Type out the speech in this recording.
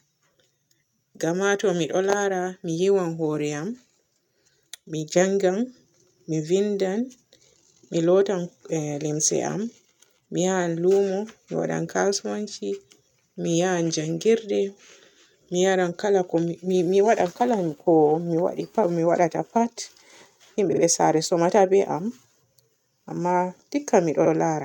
gama to mi ɗo laara mi yiwaan hoore am, mi njanngan, mi vindan, mi luutan e limse am, mi ya luumu, mi waadan kauwanci, mi yahan njanngirde, mi yara kala-mi waadan kala ko mi wadi pat ko mi waadata pat himɓe saare somata be am amma. Dikka mi ɗo laara